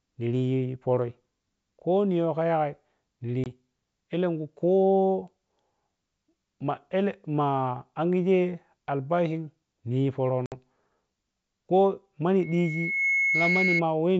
niri yo pərai kho niyoh yagai li alenkhu kho maɓil ma ansigem albashi niyo pərəno kha mayi ɗisi malan manni ma wehni